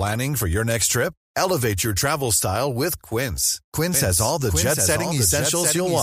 Planning for your next trip? Elevate your travel style with Quince. Quince has all the jet setting essentials you'll want